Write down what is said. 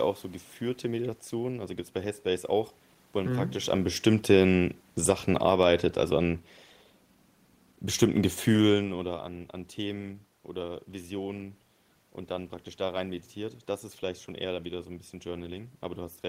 auch so geführte Meditationen, also gibt es bei Headspace auch, wo man mhm. praktisch an bestimmten Sachen arbeitet, also an bestimmten Gefühlen oder an, an Themen oder Visionen und dann praktisch da rein meditiert. Das ist vielleicht schon eher dann wieder so ein bisschen Journaling, aber du hast